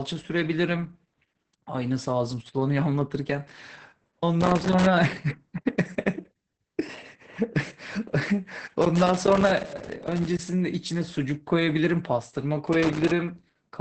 sürebilirim. Ay nasıl ağzım sulanıyor anlatırken. Ondan sonra Ondan sonra e, öncesinde içine sucuk koyabilirim, pastırma koyabilirim,